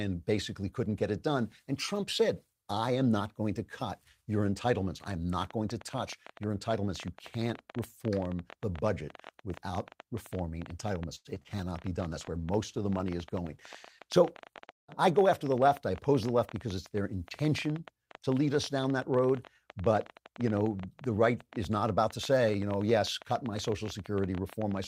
basically couldn't get it done. And Trump said, "I am not going to cut your entitlements. I am not going to touch your entitlements. You can't reform the budget without reforming entitlements. It cannot be done. That's where most of the money is going." So I go after the left. I oppose the left because it's their intention to lead us down that road. But you know, the right is not about to say, you know, yes, cut my Social Security, reform my Social